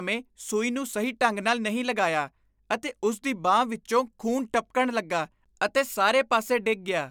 ਸਮੇਂ ਸੂਈ ਨੂੰ ਸਹੀ ਢੰਗ ਨਾਲ ਨਹੀਂ ਲਗਾਇਆ ਅਤੇ ਉਸ ਦੀ ਬਾਂਹ ਵਿੱਚੋਂ ਖੂਨ ਟਪਕਣ ਲੱਗਾ ਅਤੇ ਸਾਰੇ ਪਾਸੇ ਡਿੱਗ ਗਿਆ।